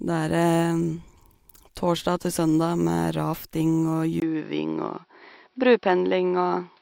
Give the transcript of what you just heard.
Da er det torsdag til søndag med rafting og juving og brupendling og